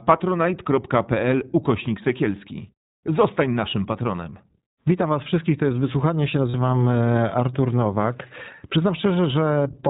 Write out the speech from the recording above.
patronite.pl ukośnik sekielski. Zostań naszym patronem. Witam Was wszystkich, to jest wysłuchanie, się nazywam e, Artur Nowak. Przyznam szczerze, że po